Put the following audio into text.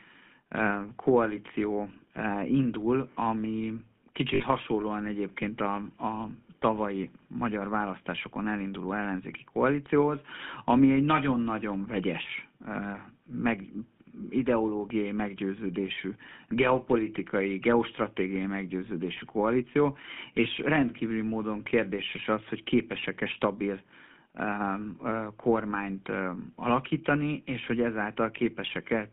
e, koalíció e, indul, ami kicsit hasonlóan egyébként a, a tavalyi magyar választásokon elinduló ellenzéki koalícióhoz, ami egy nagyon-nagyon vegyes, e, meg ideológiai meggyőződésű, geopolitikai, geostratégiai meggyőződésű koalíció, és rendkívüli módon kérdéses az, hogy képesek-e stabil um, kormányt alakítani, és hogy ezáltal képesek-e